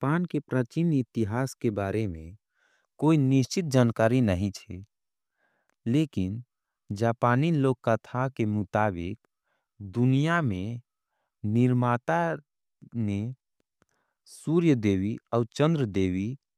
जापान के प्राचीन इतिहास के बारे में। कोई निश्चित जानकारी नहीं छे। लेकिन जापानी लोक कथा के मुताबिक दुनिया में निर्माता सूर्यदेवी। और चंद्रदेवी